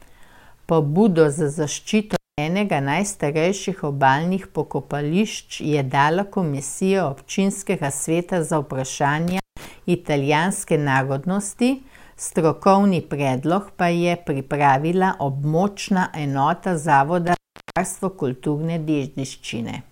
Pobudo za zaščito enega najstarejših obalnih pokopališč je dala komisija občinskega sveta za vprašanja italijanske narodnosti, strokovni predlog pa je pripravila območna enota zavoda varstvo kulturne dediščine.